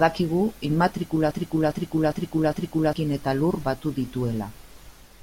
badakigu immatrikulazio eraikin eta lur batu dituela.